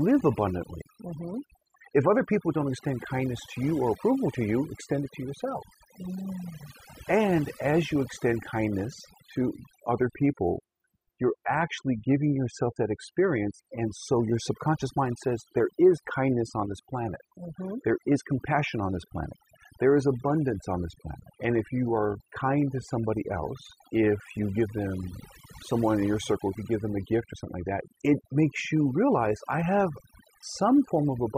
live abundantly. Mm-hmm. If other people don't extend kindness to you or approval to you, extend it to yourself. Mm. And as you extend kindness to other people, you're actually giving yourself that experience. And so your subconscious mind says, there is kindness on this planet. Mm-hmm. There is compassion on this planet. There is abundance on this planet. And if you are kind to somebody else, if you give them someone in your circle, if you give them a gift or something like that, it makes you realize I have some form of